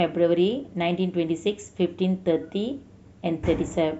February nineteen twenty six fifteen thirty and thirty save